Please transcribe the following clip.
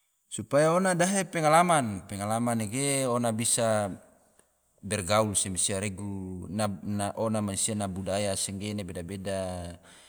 supaya ona dahe pengalaman, pengalaman nege ona bisa bergaul se mansia regu, ona mansia na budaya nege beda-beda.